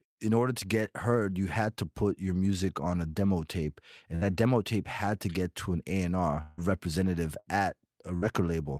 in order to get heard, you had to put your music on a demo tape, and that demo tape had to get to an A&R representative at a record label.